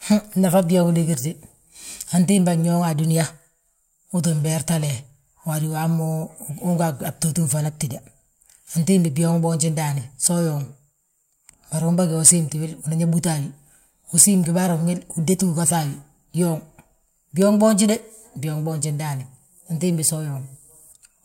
Han, nafa byooŋ ligiride, antiimba nyooŋa a dúniyaa, uu tti bertale, adu waamu uga a btooti mfana btída. Antiimbi byooŋ booji ndaani so uyooŋ, bari ubagi yaa usiimti wil, unan yaa búta a wi. Usiimi gibaro wil, udéti ugaŧ a wi, byooŋ, byooŋ boonji ndaani. Antiimbi so uyooŋ,